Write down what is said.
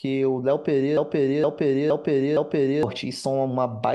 que o Léo Pereira Ortiz são uma baita